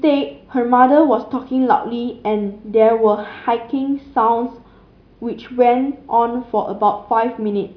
instead her mother was talking loudly and there were hacking sounds which went on for about five minutes